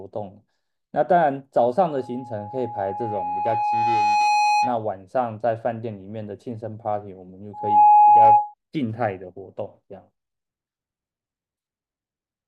动。那当然，早上的行程可以排这种比较激烈一点的，那晚上在饭店里面的庆生 party，我们就可以比较静态的活动。这样，